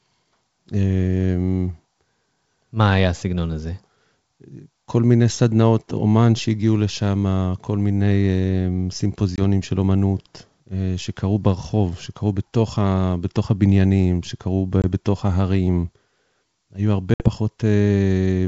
אמ, מה היה הסגנון הזה? כל מיני סדנאות אומן שהגיעו לשם, כל מיני סימפוזיונים של אומנות. שקרו ברחוב, שקרו בתוך, ה, בתוך הבניינים, שקרו ב, בתוך ההרים. היו הרבה פחות אה,